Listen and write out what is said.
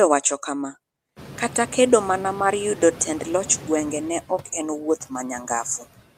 wacho kama: �Kata kedo mana mar yudo tend loch gwenge ne ok en wuoth ma nyangafu.�